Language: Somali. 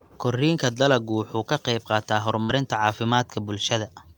Koriinka dalaggu wuxuu ka qayb qaataa horumarinta caafimaadka bulshada.